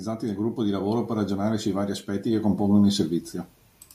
utilizzati dal gruppo di lavoro per ragionare sui vari aspetti che compongono il servizio.